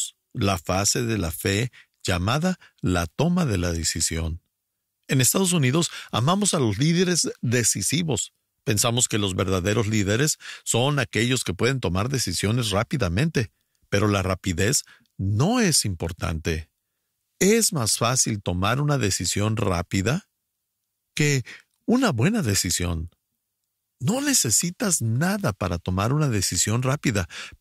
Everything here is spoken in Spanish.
la fase de la fe llamada la toma de la decisión. En Estados Unidos amamos a los líderes decisivos. Pensamos que los verdaderos líderes son aquellos que pueden tomar decisiones rápidamente, pero la rapidez no es importante. Es más fácil tomar una decisión rápida que una buena decisión. No necesitas nada para tomar una decisión rápida,